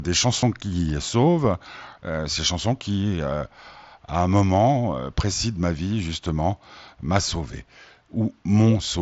des chansons qui sauvent, ces chansons qui à un moment précis de ma vie justement m'a sauvé ou m'ont